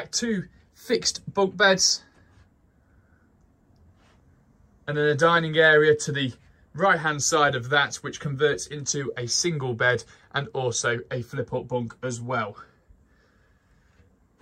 two fixed bunk beds and then a dining area to the right hand side of that which converts into a single bed and also a flip up bunk as well.